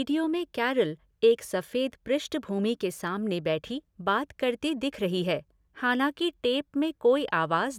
video में Carol एक सफेद पृष्ठभूमि के सामने बैठी, बात करती दिख रही है, हालांकि टेप में कोई आवाज